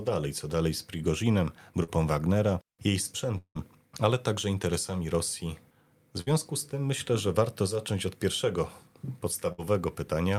dalej, co dalej z Prigozinem, grupą Wagnera, jej sprzętem, ale także interesami Rosji. W związku z tym myślę, że warto zacząć od pierwszego podstawowego pytania,